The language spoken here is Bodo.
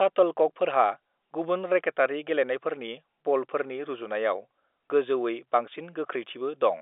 शाटलककफोरहा गुबुन रेकेटारि गेलेनायफोरनि बलफोरनि रुजुनायाव गोजौयै बांसिन गोख्रैथिबो दं।